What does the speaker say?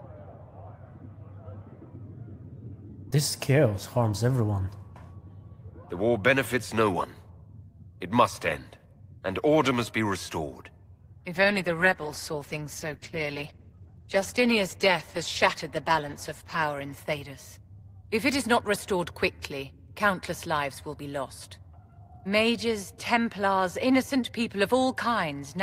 This chaos harms everyone. The war benefits no one. It must end and order must be restored. If only the rebels saw things so clearly. Justinia's death has shattered the balance of power in Thedas. If it is not restored quickly, countless lives will be lost. Mages, Templars, innocent people of all kinds